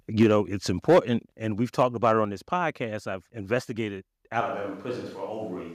you know, it's important. And we've talked about it on this podcast. I've investigated Alabama prisons for over a